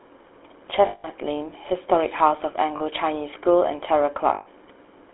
Chestnut Lane Historic House of Anglo Chinese School and Terror Club